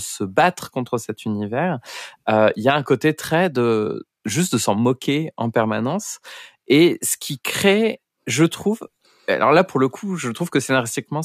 se battre contre cet univers, euh, il y a un côté très de juste de s'en moquer en permanence et ce qui crée, je trouve, alors là pour le coup, je trouve que scénaristiquement